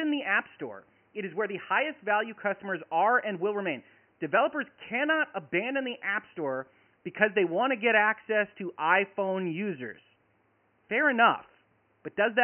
the App Store. It is where the highest value customers are and will remain. Developers cannot abandon the App Store because they want to get access to iPhone users. Fair enough. But does